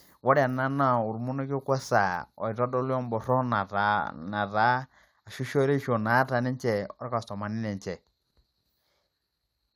ore ena na ormonoke oitodolu emboran nataa shoruetiso naata orkastomani